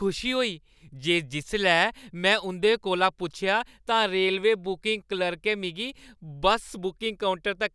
खुशी होई जे जिसलै में उंʼदे कोला पुच्छेआ तां रेलवे बुकिंग क्लर्कें मिगी बस्स बुकिंग काउंटर